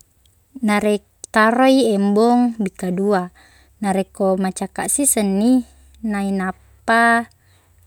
Narek- taro i embong bekke dua. Narekko macakkaq sisengni, nainappa